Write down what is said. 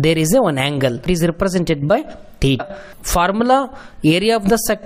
there is a one angle it is represented by theta formula area of the sector